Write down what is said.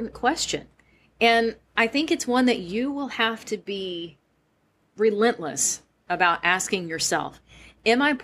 question. And I think it's one that you will have to be relentless about asking yourself. Am I